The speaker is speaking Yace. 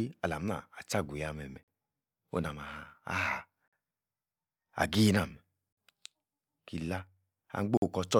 alam-nah ah-tcha-gu-yah meh-meh, ona'h-mah aha-agi-nah meh, kilah, ahn-gbon